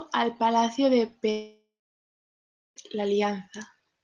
al Palacio de Peredo La Alianza.